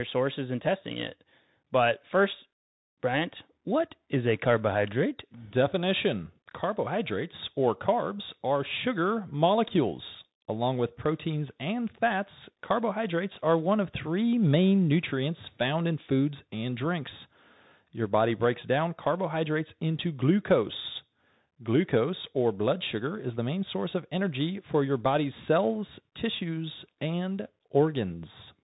sources and testing it. But first, Bryant, what is a carbohydrate? Definition Carbohydrates or carbs are sugar molecules. Along with proteins and fats, carbohydrates are one of three main nutrients found in foods and drinks. Your body breaks down carbohydrates into glucose, Glucose, or blood sugar, is the main source of energy for your body's cells, tissues, and organs.